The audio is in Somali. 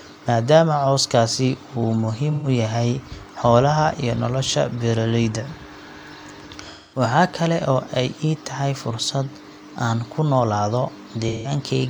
maadaama cawskaasi uu muhiim u yahay xoolaha iyo nolosha beeraleyda. Waxa kale oo ay ii tahay fursad aan ku noolaado deegaankeyga